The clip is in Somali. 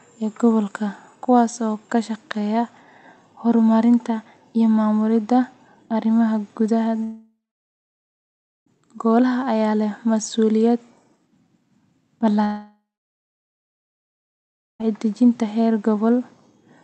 ee gobolka, kuwaas oo ka shaqeeya horumarinta iyo maamulidda arrimaha gudaha Golaha ayaa leh masuuliyad ballaaran dejinta heer gobol,